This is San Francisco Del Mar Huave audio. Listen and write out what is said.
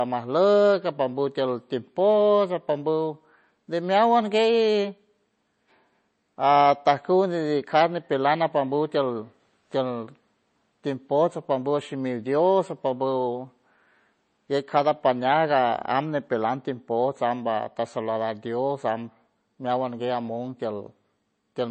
majluck pambu tiel tipos tipu de meawan gue atajcu dedicar ñipilan apambu tiel tiel timpots shi mi dios sapambu de cada pañaga am ñipilen tiempost am ta saludar dios am meawan gue amon tiel tiel